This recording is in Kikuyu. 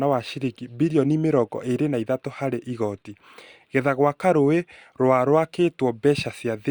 wa ciringi birioni mĩrongo ĩre na ithatũ harĩ igooti. Getha gwaka rũũĩ rũa rũakitwo mbeca cia